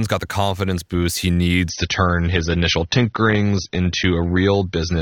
got the confidence boost he needs to turn his initial tinkerings into a real business